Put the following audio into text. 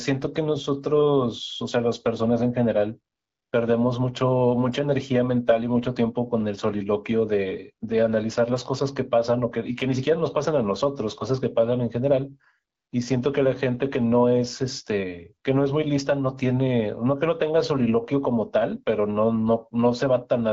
siento que nosotros, o sea, las personas en general, perdemos mucho, mucha energía mental y mucho tiempo con el soliloquio de, de analizar las cosas que pasan o que, y que ni siquiera nos pasan a nosotros, cosas que pasan en general. Y siento que la gente que no es, este, que no es muy lista, no tiene, no que no tenga soliloquio como tal, pero no, no, no se va tan